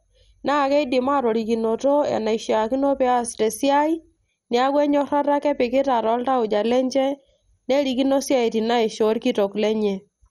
naa keidim atorikinoto enaishiakino pees tesiai niaku enyorrata ake epikita toltauja lenche nerikino isiaitin naishoo orkitok lenye.